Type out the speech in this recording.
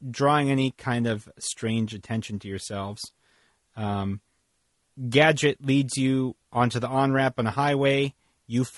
drawing any kind of strange attention to yourselves. Um, Gadget leads you onto the on ramp on a highway. You